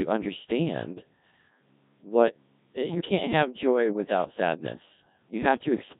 understand what eh, you can't have joy without sadness you have to